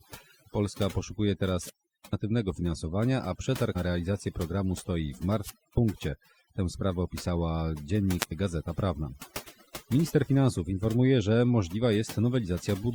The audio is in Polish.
Polska poszukuje teraz alternatywnego finansowania, a przetarg na realizację programu stoi w martwym punkcie. Tę sprawę opisała dziennik Gazeta Prawna. Minister Finansów informuje, że możliwa jest nowelizacja